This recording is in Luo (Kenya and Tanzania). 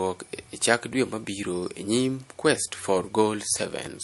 e chak dwe mabiro e nyim Quest for Gold 7s.